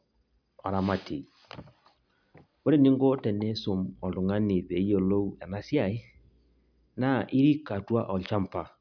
aramatiei. Ore eninko teniisum oltung'ani peyiolou enasiai, naa irik atua olchamba,